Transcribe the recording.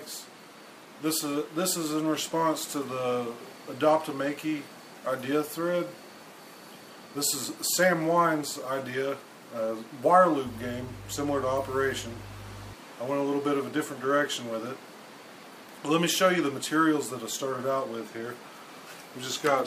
This is this is in response to the Adopt a Makey idea thread. This is Sam Wine's idea, a wire loop game similar to Operation. I went a little bit of a different direction with it. But let me show you the materials that I started out with here. We just got